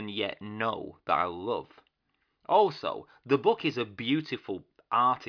yet know that I love. Also, the book is a beautiful